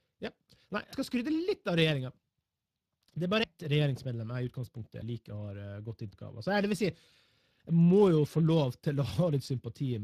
Ja. Nei, jeg skal skryte litt av regjeringa. Det er bare ett regjeringsmedlem jeg i utgangspunktet liker og har uh, godt inntrykk av. Altså, jeg, det vil si, jeg må jo få lov til å ha litt sympati